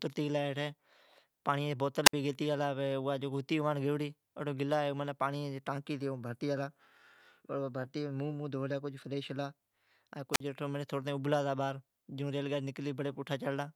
جکو گیئوڑی بوتل ھتی اوا مین پاڑیا جی ٹانقی ھتی اویم مین بھرتی آلا ،مونھن دھولی فری ھلا بڑی تھڑتی باھر ابھلا ھتا، ریل گاڈی نکرلی بڑی چڑلا۔